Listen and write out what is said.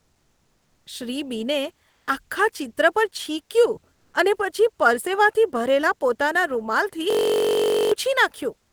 શ્રી બીને આખા ચિત્ર પર છીંક્યું અને પછી પરસેવાથી ભરેલા પોતાના રૂમાલથી લૂછી નાખ્યું.